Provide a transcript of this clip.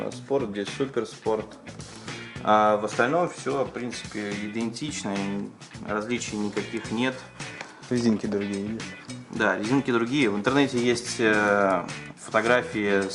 нас спорт, здесь супер спорт. А в остальном все, в принципе, идентично, различий никаких нет. Резинки другие. Да, резинки другие. В интернете есть э, фотографии